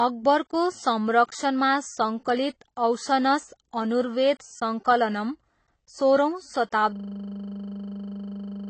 अकबरको संरक्षणमा सङ्कलित औसनस धनुर्वेद सङ्कलनम सोह्रौँ शताब्दीको लेखिएको